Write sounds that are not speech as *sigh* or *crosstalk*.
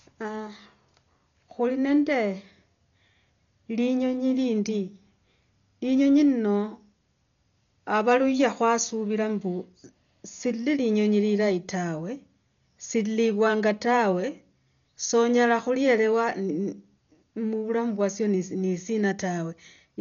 *hesitation* khuli nende linyonyi lindi, linyinyi lino avaluhya khwasuvira mbu silili linyonyi lilayi tawe silililwanga tawe. Sonyela khulielewa muvulamu vwaso ni sina tawe.